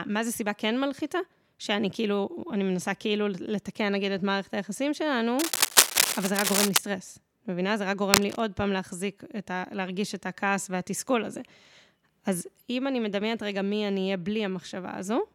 מה זה סיבה כן מלחיצה? שאני כאילו, אני מנסה כאילו לתקן נגיד את מערכת היחסים שלנו, אבל זה רק גורם לי סטרס. מבינה? זה רק גורם לי עוד פעם להחזיק, את ה, להרגיש את הכעס והתסכול הזה. אז אם אני מדמיינת רגע מי אני אהיה בלי המחשבה הזו,